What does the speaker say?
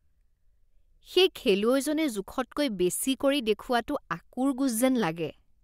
সেই খেলুৱৈজনে জোখতকৈ বেছি কৰি দেখুওৱাটো আঁকোৰগোঁজ যেন লাগে